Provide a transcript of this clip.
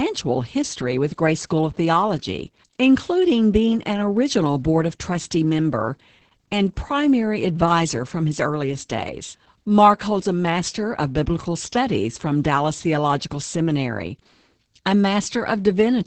history with Grace School of Theology, including being an original Board of Trustee member and primary advisor from his earliest days. Mark holds a Master of Biblical Studies from Dallas Theological Seminary, a Master of Divinity